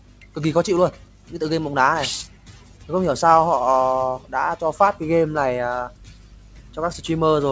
cực kỳ khó chịu luôn như tự game bóng đá này mình không hiểu sao họ đã cho phát cái game này à, cho các streamer rồi